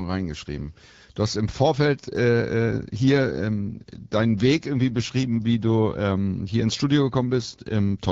reingeschrieben? Du hast im Vorfeld äh, äh, hier ähm, deinen Weg irgendwie beschrieben, wie du ähm, hier ins Studio gekommen bist, im